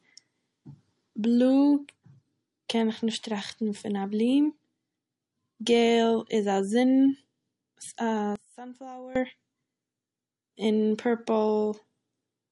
בלוי קען איך נישט טראכטן פון א בלום, געל איז א זון א סאן פלאווער, און פערפל